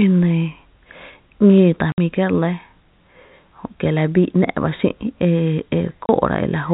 enɇɇ ‘ñóo tá’ jmíi’ ki+é’ re lɇ jö kie’ lña bi ‘nⱥ’ ba jlí e re kóó’ra e